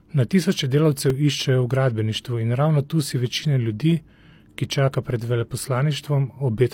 Na tisoče delavcev iščejo v gradbeništvu in ravno tu si večina ljudi, ki čaka pred veleposlaništvom, obeta